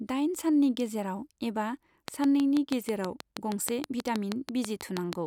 दाइन साननि गेजेराव एबा साननैनि गेजेराव गंसे भिटामिन बिजि थुनांगौ।